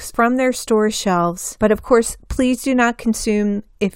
from their store shelves, but of course, please do not consume if